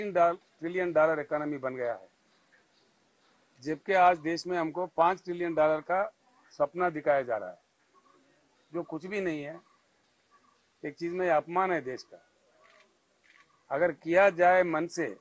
डाल, trillion dollar economy बन गया है जबकि आज देश में हमको पांच ट्रिलियन डॉलर का सपना दिखाया जा रहा है जो कुछ भी नहीं है एक चीज में अपमान है देश का अगर किया जाए मन से